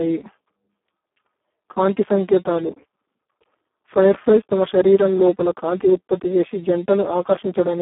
കന്തി സന്കേതലു। ഫിരേഫ്ലിഏസ്തമ് ശരിരമ് ലോപേല് കന്തി ഉഥ്പഥി ജേസ്സിഏ ജന്തനു അകര്ശിന്ഛദനികേ